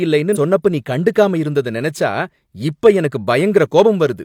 சரியில்லைனு சொன்னப்ப நீ கண்டுக்காம இருந்தத நினைச்சா இப்ப எனக்கு பயங்கரக் கோபம் வருது.